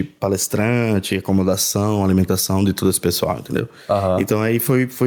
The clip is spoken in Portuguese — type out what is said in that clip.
palestrante, acomodação, alimentação de todo esse pessoal, entendeu? Uhum. Então aí foi, foi,